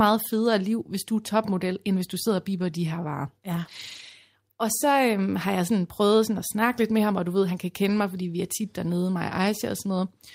meget federe liv, hvis du er topmodel, end hvis du sidder og biber de her varer. Ja. Og så øhm, har jeg sådan prøvet sådan at snakke lidt med ham, og du ved, han kan kende mig, fordi vi er tit dernede, mig og Aisha og sådan noget.